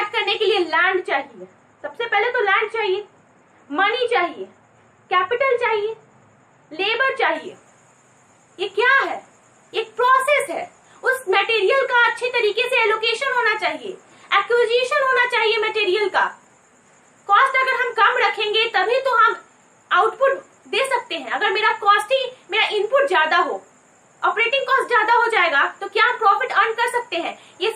करने के लिए लैंड चाहिए सबसे पहले तो लैंड चाहिए मनी चाहिए कैपिटल चाहिए लेबर चाहिए ये क्या है एक प्रोसेस है उस मटेरियल का अच्छे तरीके से एलोकेशन होना चाहिए एक्विजिशन होना चाहिए मटेरियल का कॉस्ट अगर हम कम रखेंगे तभी तो हम आउटपुट दे सकते हैं अगर मेरा कॉस्ट ही मेरा इनपुट ज्यादा हो ऑपरेटिंग कॉस्ट ज्यादा हो जाएगा तो क्या हम प्रॉफिट अर्न कर सकते हैं ये